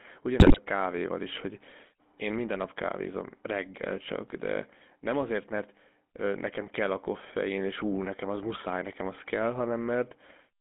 ugyanez a kávéval is, hogy én minden nap kávézom, reggel csak, de nem azért, mert ö, nekem kell a koffein, és ú, nekem az muszáj, nekem az kell, hanem mert